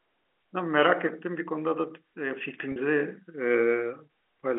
Ben merak ettim. Bir konuda da e, fikrinizi e,